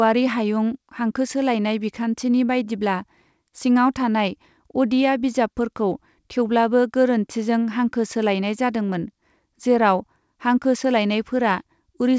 हायुं हांखो सोलायनाय बिखान्थिनि बायदिब्ला सिङाव थानाय अ'डिया बिजाबफोरखौ थेवब्लाबो गोरोन्थिजों हांखो सोलायनाय जादोंमोन, जेराव हांखो सोलायनायफोरा